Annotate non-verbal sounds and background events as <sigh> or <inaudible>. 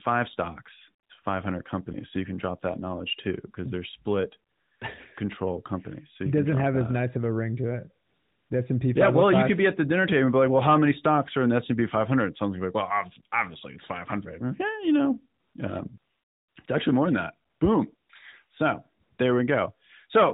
stocks. It's 500 companies, so you can drop that knowledge too because they're split <laughs> control companies. So you doesn't have that. as nice of a ring to it. The S and P. Yeah, well, you oh could be at the dinner table and be like, "Well, how many stocks are in the S and P 500?" Someone's gonna be like, "Well, obviously it's 500." Like, mm, yeah, you know, um, it's actually more than that. Boom. So there we go. So